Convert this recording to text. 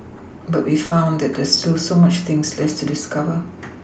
but we found that there is still so much things left to discover